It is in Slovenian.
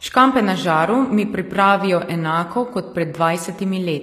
Škampe na žaru mi pripravijo enako kot pred dvajsetimi